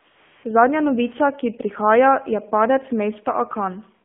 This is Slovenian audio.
Zadnja novica, ki prihaja, je padec mesta Akan.